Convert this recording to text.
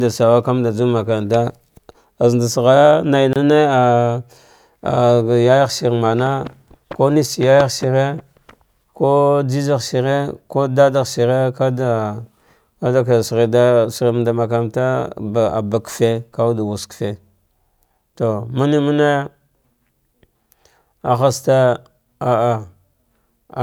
ɗa sawa, kamanɗa jumakaranta am azamda saghaya naina nai ahga yayashin mana kunish tsa yayaghshir, ko jisus yagshiir ko dada shigir sa ghan mama makaranta ba ah ba kafe, kawuɗe wulkef to mane mane ahhazte ah ah